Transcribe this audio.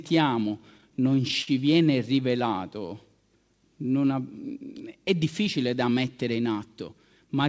sentiamo non ci viene rivelato, ha, è difficile da mettere in atto,